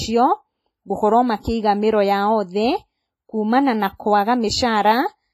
icio, gũkorwo makĩiga mĩro yao thĩ, kuumana na kwaga mĩcara,